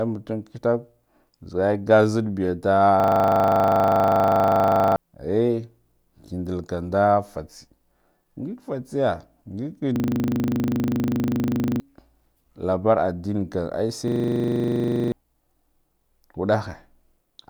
mu tam kitakure nga nzidda biya mela eh kindal kam ndlu fatse ngig fatsiya, ngig kindalla labar adine kamai sai waddahe